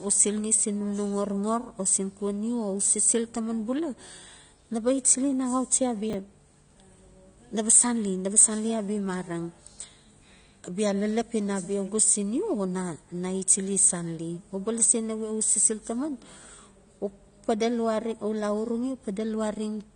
u silxi sin num xorxor o sin xuan yu u sisil taman bula na ba ichilen axauchi axachi abia, na ba sanli naba sanli abia mareng bia lalap ina abia xus sin yu na ichilen sanli. uba lasi nawe u sisil taman u pede lawareng u la urenxe u pada lawareng